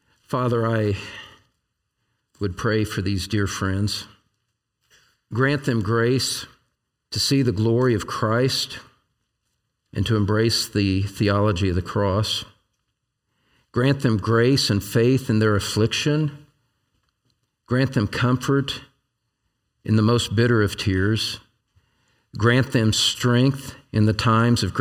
Father, I would pray for these dear friends. Grant them grace to see the glory of Christ and to embrace the theology of the cross. Grant them grace and faith in their affliction. Grant them comfort in the most bitter of tears. Grant them strength in the times of